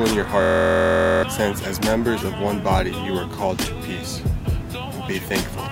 in your hearts, since as members of one body you are called to peace. Be thankful.